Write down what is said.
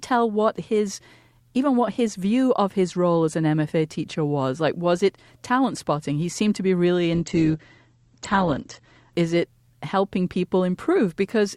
tell what his even what his view of his role as an MFA teacher was. Like, was it talent spotting? He seemed to be really into talent. Is it helping people improve because,